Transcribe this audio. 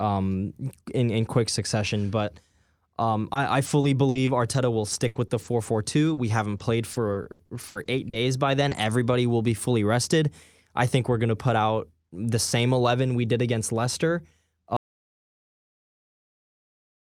um, in in quick succession, but um, I, I, fully believe Arteta will stick with the four four two. We haven't played for for eight days by then. Everybody will be fully rested. I think we're going to put out the same eleven we did against Leicester, um,